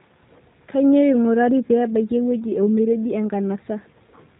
Kainyoo eing'urari pee ebaiki ewueji ometeji enkanasa